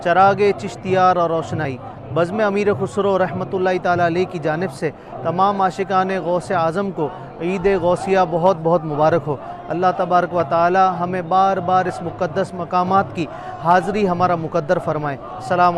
چراغ چشتیار اور روشنائی بزم امیر خسرو رحمۃ اللہ تعالیٰ علیہ کی جانب سے تمام عاشقان غوث اعظم کو عید غوثیہ بہت بہت مبارک ہو اللہ تبارک و تعالیٰ ہمیں بار بار اس مقدس مقامات کی حاضری ہمارا مقدر فرمائیں السلام